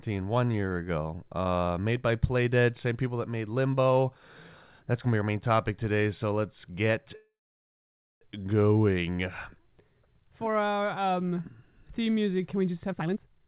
one year ago. Uh, made by Playdead, same people that made Limbo. That's going to be our main topic today, so let's get going. For our um, theme music, can we just have silence?